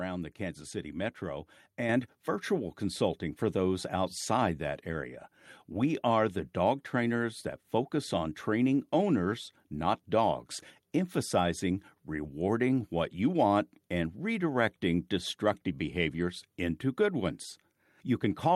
around the Kansas City metro and virtual consulting for those outside that area. We are the dog trainers that focus on training owners, not dogs, emphasizing rewarding what you want and redirecting destructive behaviors into good ones. You can call